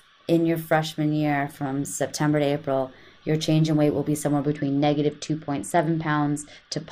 in your freshman year from September to April, your change in weight will be somewhere between negative 2.7 pounds to